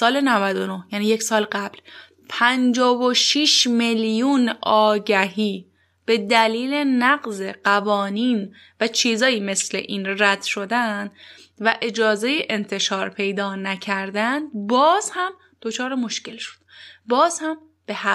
سال 99 یعنی یک سال قبل 56 میلیون آگهی به دلیل نقض قوانین و چیزایی مثل این رد شدن و اجازه انتشار پیدا نکردن باز هم دچار مشکل شد باز هم به